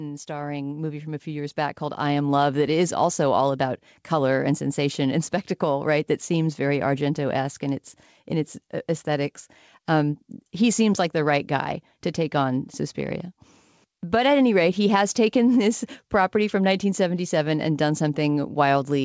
starring movie from a few years back called I Am Love that is also all about color and sensation and spectacle, right? That seems very Argento esque in its in its uh, aesthetics. Um, he seems like the right guy to take on Suspiria. But at any rate, he has taken this property from 1977 and done something wildly